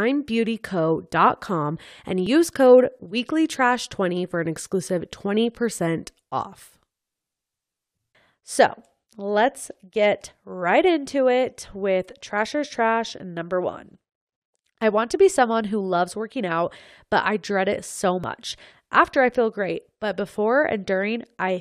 dimebeautyco.com and use code weeklytrash20 for an exclusive 20% off. So, let's get right into it with Trasher's Trash number one. I want to be someone who loves working out, but I dread it so much. After I feel great, but before and during, I